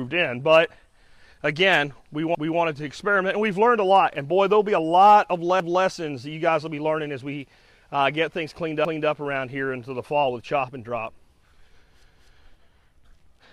in. But again, we wanted to experiment and we've learned a lot. And boy, there'll be a lot of lessons that you guys will be learning as we uh, get things cleaned up around here into the fall with chop and drop.